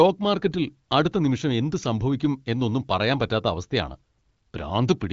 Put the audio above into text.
Stock മാർക്കറ്റിൽ അടുത്ത നിമിഷം എന്ത് സംഭവിക്കും എന്ന് ഒന്നും പറയാൻ പറ്റാത്ത അവസ്ഥയാണ്, പ്രാന്ത് പിടിക്കും!